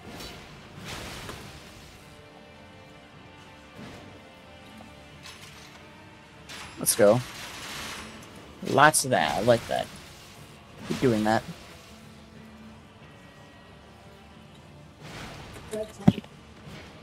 Let's go. Lots of that. I like that. Keep doing that.